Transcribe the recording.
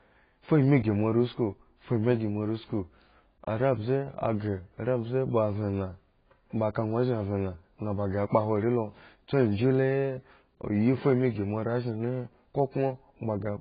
fu ami ygi moare usku fu ami ygi moare usku are mbze aghre are mbze kpha veŋ nha mba kanha ozhen aven nha mba ghre kpohwo are lo tso akhu le, oyi fu ami ygi moare azhin le koko lo mba ghre